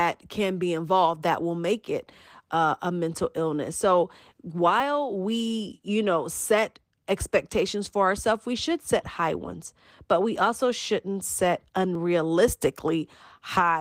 that can be involved that will make it uh, a mental illness. So while we, you know, set expectations for ourselves, we should set high ones, but we also shouldn't set unrealistically high